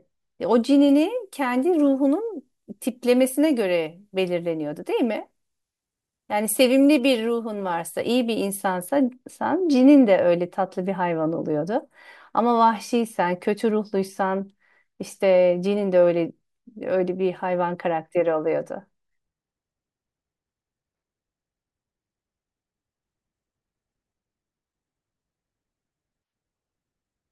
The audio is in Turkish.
o cinini kendi ruhunun tiplemesine göre belirleniyordu, değil mi? Yani sevimli bir ruhun varsa, iyi bir insansa, san, cinin de öyle tatlı bir hayvan oluyordu. Ama vahşiysen, kötü ruhluysan, işte cinin de öyle öyle bir hayvan karakteri oluyordu.